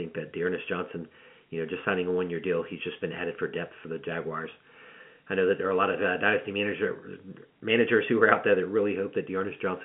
think that D'Ernest Johnson, you know, just signing a one year deal, he's just been added for depth for the Jaguars. I know that there are a lot of uh, dynasty manager managers who were out there that really hoped that D'Ernest Johnson